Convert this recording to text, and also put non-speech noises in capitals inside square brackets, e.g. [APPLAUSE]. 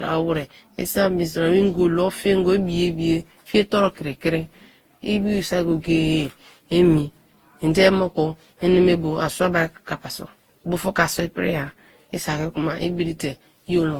ingolo, o tingo i bire bi-e, fie toru kri kri [UNINTELLIGIBLE] saki go-go-e emi, ende moku eneme bio asuaba kappa so bufka so-pria, i saki kma i bri te, i